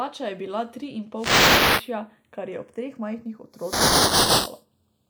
Plača je bila triinpolkrat večja, kar je ob treh majhnih otrocih pretehtalo.